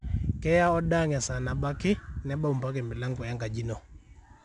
keya oda ang esaa nabo ake nebau mpaka e milango enkaji ino